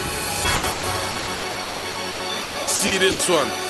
See this one.